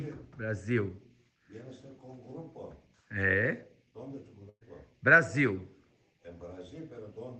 Brasil. É. Brasil. É Brasil, pelo dono